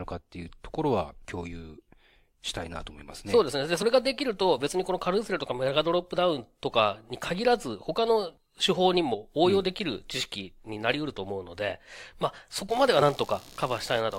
のかっていうところは共有したいなと思いますね。そうですね。で、それができると、別にこのカルーセルとかメガドロップダウンとかに限らず、他の手法にも応用できる知識になり得ると思うので、うん、まあ、そこまではなんとかカバーしたいなと